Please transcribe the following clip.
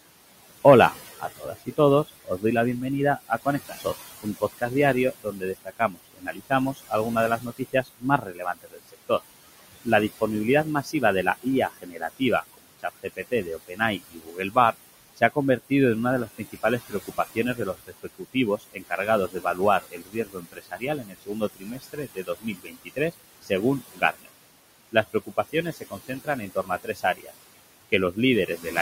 Hola a todas y todos, os doy la bienvenida a Conecta Shots, un podcast diario donde destacamos y analizamos algunas de las noticias más relevantes del sector. La disponibilidad masiva de la IA generativa como ChatGPT de OpenAI y Google BART se ha convertido en una de las principales preocupaciones de los ejecutivos encargados de evaluar el riesgo empresarial en el segundo trimestre de 2023, según Garner. Las preocupaciones se concentran en torno a tres áreas que los líderes del